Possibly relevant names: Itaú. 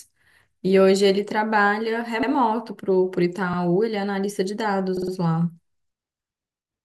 E hoje ele trabalha remoto pro, pro Itaú, ele é analista de dados lá.